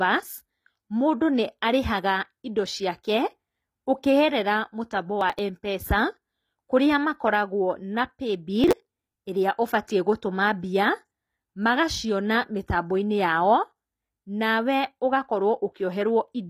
Naivas, mũndũ nĩ arĩhaga indo ciake ũkĩgerera mũtambo wa Mpesa, kũrĩa makoragwo na paybill ĩrĩa ũbatiĩ gũtũma mbia, magaciona mĩtambo-inĩ yao, nawe ũgakorwo ũkĩoherwo indo